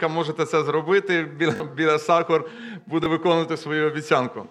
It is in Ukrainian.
можете це зробити. Біля біля сакур буде виконувати свою обіцянку.